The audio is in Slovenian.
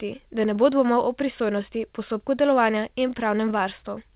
da ne bo dvomov o pristojnosti, postopku delovanja in pravnemu varstvu.